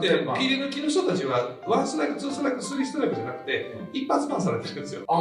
て切り抜きの人たちはワンストライクツーストライクスリーストライクじゃなくて、一発版ンされてるんですよあ